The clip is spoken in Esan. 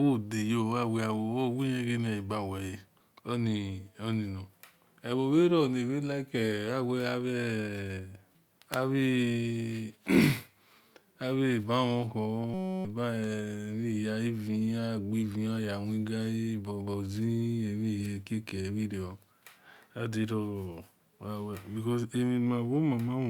Wu do de̠ do̠ wel gha lo wile ebe wele oni nen ebho bhe ho like ebamholohon aghi ghi vi aghi ya wingai abi bobo-zi emhi ekeke bhi rio adi rior gha lue because emhe ni ma mobo mama